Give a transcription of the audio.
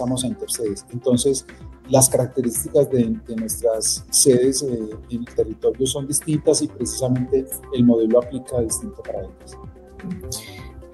pasamos a Intersedes. Entonces, las características de, nuestras sedes eh, en el territorio son distintas y precisamente el modelo aplica distinto para ellas.